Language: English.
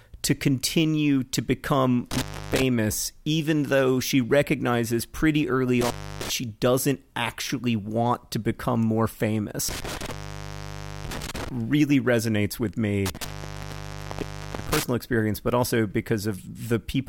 to continue to become famous, even though she recognizes pretty early she doesn't actually want to become more famous. really resonates with me, personal experience, but also because of the